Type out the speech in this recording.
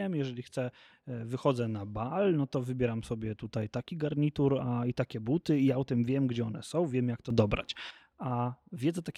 jeżeli chcę, e, wychodzę na bal, no to wybieram sobie tutaj taki garnitur a i takie buty i ja o tym wiem, gdzie one są, wiem jak to dobrać. A wiedza